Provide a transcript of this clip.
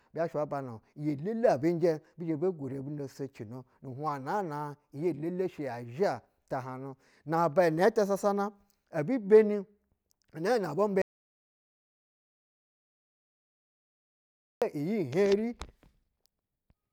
bizha shɛ ayana-o iyi elole abinjɛjɛ iyi elele shɛ ya zha tahanu. Na aba inɛtɛ sasana ebi beni nɛɛne abu mbiyanɛ ga iyi heri